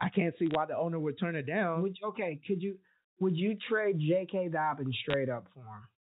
I can't see why the owner would turn it down. Which okay, could you? Would you trade J.K. Dobbins straight up for him?